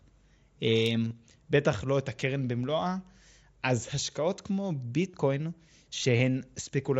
אמ, בטח לא את הקרן במלואה, אז השקעות כמו ביטקוין, שהן